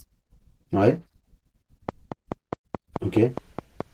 Ouais, ok,